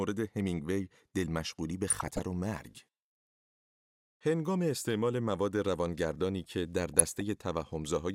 مورد همینگوی دلمشغولی به خطر و مرگ. هنگام استعمال مواد روانگردانی که در دسته توهمزاهای